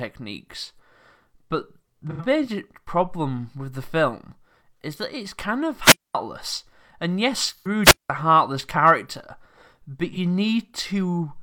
techniques, but my major problem with the film is that it's kind of heartless. And yes, Scrooge a heartless character, but you need to